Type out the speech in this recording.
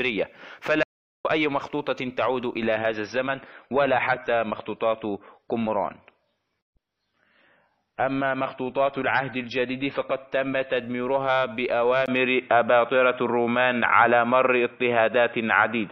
العبرية فلا أي مخطوطة تعود إلى هذا الزمن ولا حتى مخطوطات قمران أما مخطوطات العهد الجديد فقد تم تدميرها بأوامر أباطرة الرومان على مر اضطهادات عديدة